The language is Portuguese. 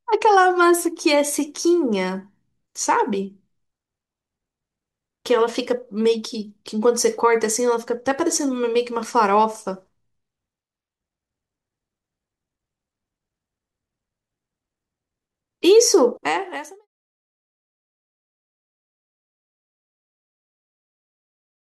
Aquela massa que é sequinha, sabe? Que ela fica meio que, que enquanto você corta assim, ela fica até parecendo uma- meio que uma farofa. Isso, é, é essa mesmo. Aham, é massa podre.